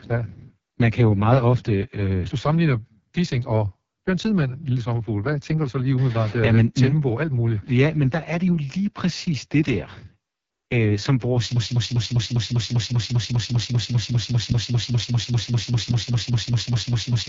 Ja. Man kan jo meget ja. ofte... Øh... Hvis du sammenligner dissing og Bjørn Tidemand, Lille Sommerfugl, hvad tænker du så lige umiddelbart? Der, ja, men, tempo, alt muligt. Ja, men der er det jo lige præcis det der, øh, som vores